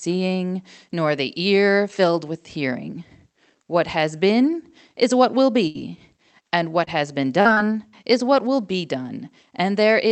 seeing, nor the ear filled with hearing. What has been is what will be, and what has been done is what will be done, and there is